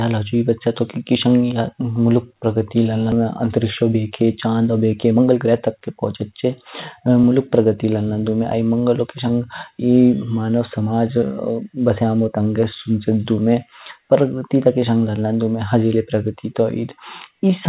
ख्याल होजुई बच्चा दुख कि किशतंग में मुलुक प्रगति लन्लान टोरम्या अंतरिक्ष ओ बेके, चंदो बेके, मंगल ग्रह तक पहुँचेंचे, मुलुक प्रगति लन्लान दुमा। आई मंगल ई मानव समाज बस्यामो तंगे कमांग लानो दुमा। हुजु ले एध प्रगति तो। आई एध